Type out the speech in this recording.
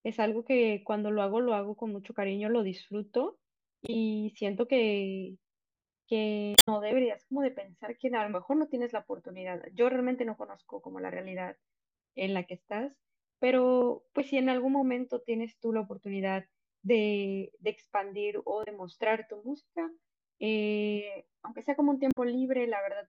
es algo que cuando lo hago, lo hago con mucho cariño, lo disfruto y siento que... que no deberías como de pensar que a lo mejor no tienes la oportunidad. Yo realmente no conozco como la realidad en la que estás, pero pues si en algún momento tienes tú la oportunidad de, de expandir o de mostrar tu música, eh, aunque sea como un tiempo libre, la verdad